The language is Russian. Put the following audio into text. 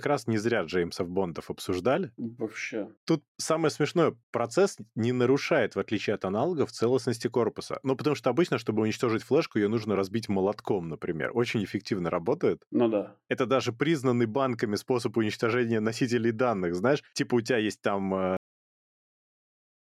раз не зря Джеймсов Бондов обсуждали. Вообще. Тут самое смешное, процесс не нарушает, в отличие от аналогов, целостности корпуса. Ну, потому что обычно, чтобы уничтожить флешку, ее нужно разбить молотком, например. Очень эффективно работает. Ну да. Это даже признанный банками способ уничтожения носителей данных. Знаешь, типа у тебя есть там э,